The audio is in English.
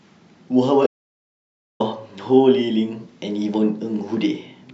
Mohamed Ho Lee Ling and Yvonne Ng Uhde